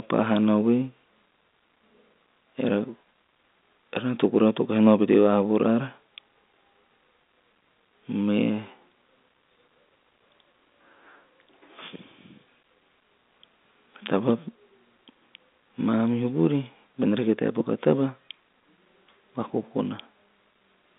pa hanau ei. Eara na toku rara to kahi nao vavaha pete vo raara. Me taba mamihu vuri beara rake tea paku ta taba, vakokona,